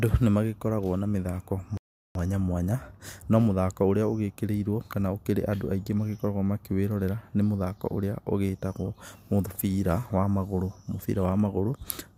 nĩ magĩkoragwo na mĩthako mwanya mwanya, no mũthako ũrĩa ũgĩĩkĩrĩirwo kana ũkĩrĩ andũ aingĩ magĩkoragwo makĩwĩrorera, nĩ mũthako ũrĩa ũgíĩtagwo mũbira wa magũrũ. Mũbira wa magũrũ